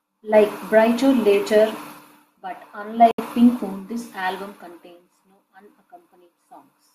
Like "Bryter Layter" but unlike "Pink Moon", this album contains no unaccompanied songs.